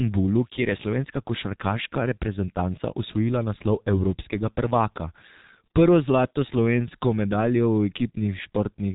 Istanbulu, kjer je slovenska košarkarska reprezentanca osvojila naslov evropskega prvaka, prvo zlato slovensko medaljo v ekipnih športnih